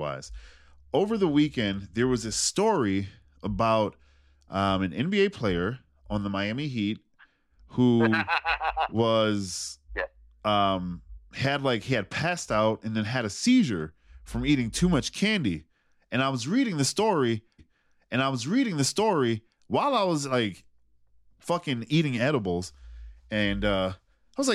wise. Over the weekend, there was a story about um, an NBA player on the Miami Heat who was yeah. um, had like he had passed out and then had a seizure from eating too much candy. And I was reading the story while I was like fucking eating edibles, and uh, I was like,